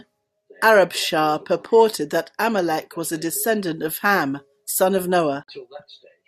Arabshah" purported that Amalek was a descendant of Ham, son of Noah.